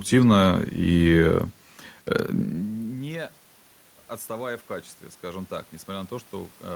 продуктивно и не отставая в качестве, скажем так, несмотря на то, что